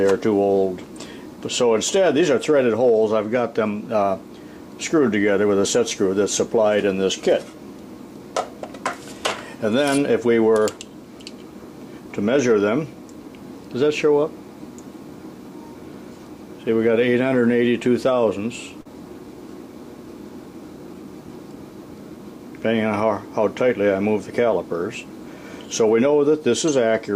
are too old. So instead, these are threaded holes. I've got them... Uh, screwed together with a set screw that's supplied in this kit. And then if we were to measure them, does that show up? See, we got 882 thousandths. Depending on how, how tightly I move the calipers. So we know that this is accurate.